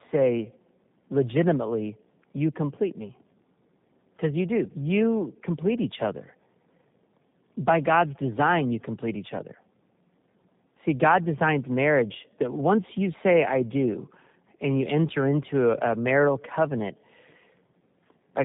say, legitimately, you complete me. Because you do. You complete each other. By God's design, you complete each other. See, God designed marriage that once you say, I do, and you enter into a, a marital covenant, by